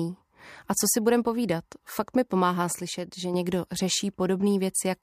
A co si budem povídat, fakt mi pomáhá slyšet, že někdo řeší podobné věci jako